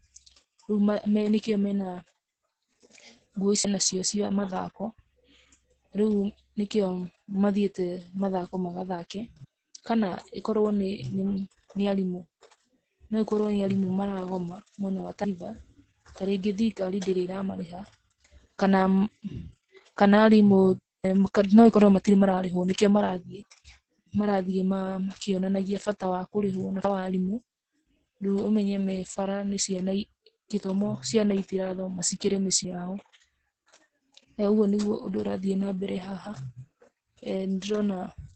rĩu, nĩkĩo mena nguo ici menacio cia mathako, rĩu nĩkĩo, mathiĩte mathako magathake, kana, ĩkorwo nĩ nĩ nĩarimũ, nokorwo nĩa rimũ maragoma mwena wa Tana River, tarĩngĩ thirikari ndĩrĩ ĩramarĩha, kana, kana arimu, kana noĩkorwo matirĩ mararĩhwo nĩkĩo marathiĩ, marathiĩ ma, makĩonanagia bata wa kũrĩhwo, kana wa arimũ, rĩu ũmenye me bara, nĩ ciana i, gĩthomo ciana itirathoma cikĩrĩ mĩciĩ-inĩ yao, noguo nĩguo ũndú ũrĩa ũrathiĩ nambere haha, nĩndĩrona